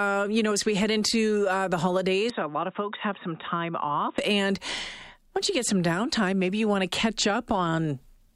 uh, you know, as we head into uh, the holidays, a lot of folks have some time off. And once you get some downtime, maybe you want to catch up on